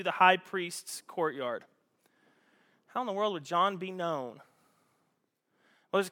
the high priest's courtyard. How in the world would John be known? Well, there's a